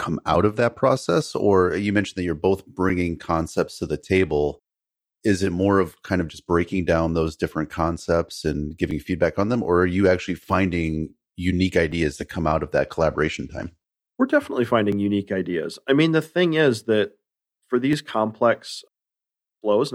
come out of that process? Or you mentioned that you're both bringing concepts to the table. Is it more of kind of just breaking down those different concepts and giving feedback on them? Or are you actually finding unique ideas that come out of that collaboration time? We're definitely finding unique ideas. I mean, the thing is that for these complex flows,